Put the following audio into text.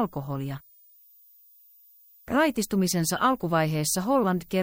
alkoholia. Raitistumisensa alkuvaiheessa Holland